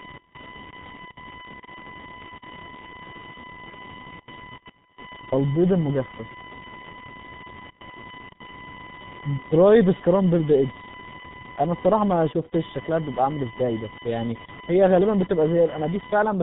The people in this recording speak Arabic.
البيض المجفف درايد سكرامبلد ايجز انا الصراحة ما شفتش شكلها بيبقى عامل ازاي بس يعني هي غالبا بتبقى زي الانابيب فعلا